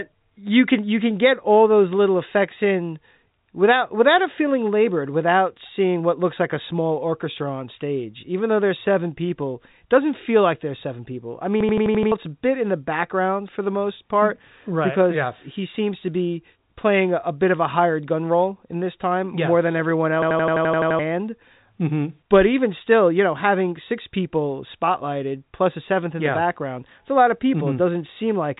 you can you can get all those little effects in without without a feeling labored without seeing what looks like a small orchestra on stage even though there's seven people it doesn't feel like there's seven people i mean lebolt's a bit in the background for the most part right, because yeah. he seems to be playing a bit of a hired gun role in this time yes. more than everyone else band. Mm-hmm. But even still, you know, having six people spotlighted plus a seventh in yeah. the background, it's a lot of people. Mm-hmm. It doesn't seem like